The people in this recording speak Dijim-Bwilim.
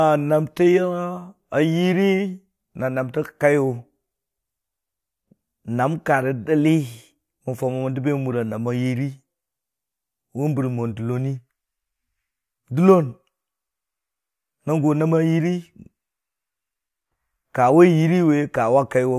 naamta yiiri na naamta kaiyʊ. Naam karə dəlli, mən fau mən dəbe amura naama yiiri, Dəllon nən gʊ naama yiiri kawa kaiyʊ we ka wa yiiri